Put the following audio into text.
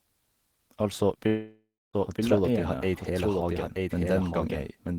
Altså, har trodd at de har eid hele hagen, men den gang ei.